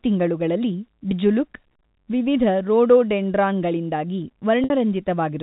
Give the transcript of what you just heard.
ತಿಂಗಳುಗಳಲ್ಲಿ ಡ್ಜುಲುಕ್, ವಿವಿಧ ರೋಡೋಡೆಂಡ್ರಾನ್‌ಗಳಿಂದಾಗಿ ವರ್ಣರಂಜಿತವಾಗಿರುತ್ತದೆ.